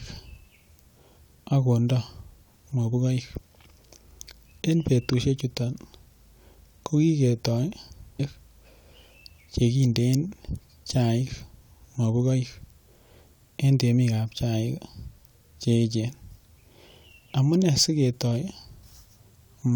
akondo mabukoik en betushechuto ko kiketoi chekinden chaik mabukoik en temikab chaik cheechen amune siketoi